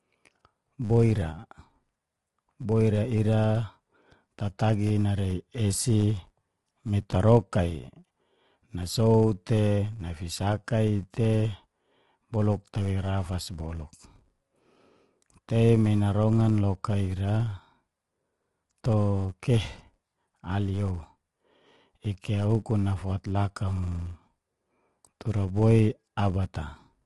Boi ra, boi ra ira le tatagi nerei esi me teroka i nasow te, nafisaka i te, bolok tawei rafas boluk. Tei namei narrongan loka ira to keh ali ou ike lukun nafot laka mo tura boi abat a.